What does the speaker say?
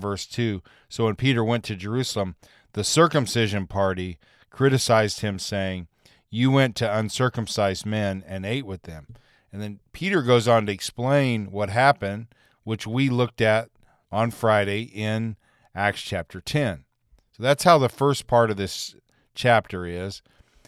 verse 2 So when Peter went to Jerusalem, the circumcision party criticized him, saying, You went to uncircumcised men and ate with them. And then Peter goes on to explain what happened, which we looked at on Friday in Acts chapter 10. So that's how the first part of this chapter is.